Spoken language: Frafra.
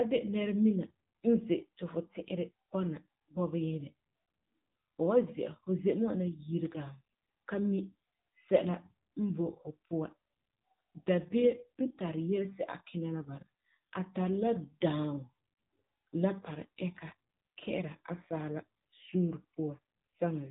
de nɛremina n ze ti fu puti'irɛ bɔna bɔbeyinɛ, fu wan zi'an fu ze mɛ ŋwana yiregam fu ka mi sɛla n boi fu puan. Dabeem n tari yelesi'a kina na n bala ,a tari la dãaŋɔ la palum-ɛka ki'ira asaala suure puan saŋa